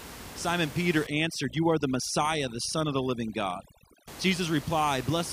Simon Peter answered, You are the Messiah, the Son of the living God. Jesus replied, Blessed